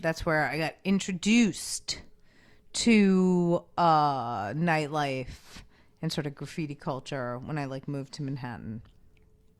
that's where I got introduced to uh, nightlife and sort of graffiti culture when I like moved to Manhattan